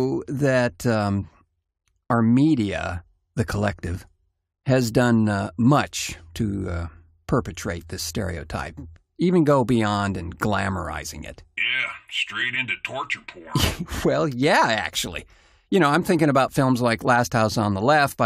that um, our media, the collective, has done uh, much to uh, perpetrate this stereotype, even go beyond and glamorizing it. Yeah, straight into torture porn. well, yeah, actually you know, I'm thinking about films like Last House on the Left by